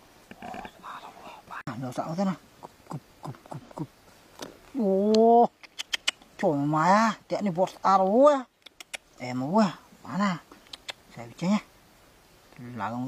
nhỏ rõ thế nào cục cục cục cục ô trời mày á tiện đi bột à á em ơi bán à sẽ chứ nhá là con